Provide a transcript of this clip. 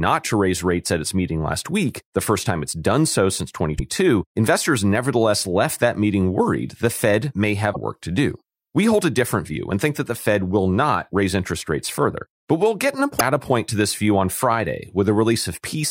not to raise rates at its meeting last week, the first time it's done so since 2022, investors nevertheless left that meeting worried the Fed may have work to do. We hold a different view and think that the Fed will not raise interest rates further. But we'll get an important data point to this view on Friday with the release of